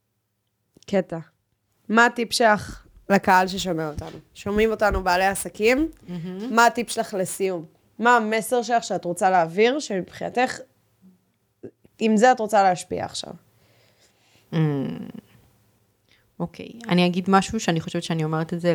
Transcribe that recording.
קטע. מה הטיפ שלך לקהל ששומע אותנו? שומעים אותנו בעלי עסקים, מה הטיפ שלך לסיום? מה המסר שלך שאת רוצה להעביר, שמבחינתך, עם זה את רוצה להשפיע עכשיו? אמ, אוקיי, okay. אני אגיד משהו שאני חושבת שאני אומרת את זה